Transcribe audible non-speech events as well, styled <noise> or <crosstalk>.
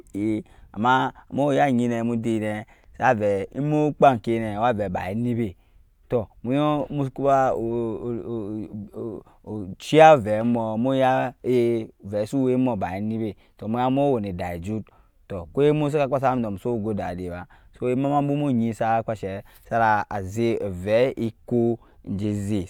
e ama mu ya ajyi nɛ mu dau nɛ emu kpa enkɛ nɛi avɛ ba eni bɛ tɔɔ mu <hesitation> ciya vɛi mɔɔ muya e vɛi suwɛ mɔɔ ba enni bɛ tɔɔ mu wɛi nɛ dai jut kɔɔ mu saka kpasamu nɔɔ musu gøɔ dadi ba sɔɔ <unintelligible> sara kpashɛ sara asɛk avɛi ekɔɔjɛ. zɛi